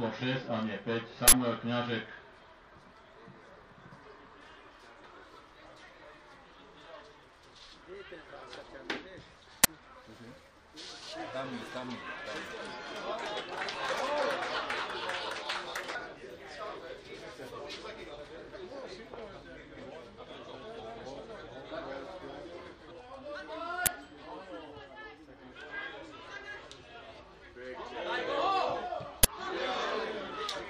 Wisła 6, a nie 5, Samuel Kniarzek. Tam jest, tam jest.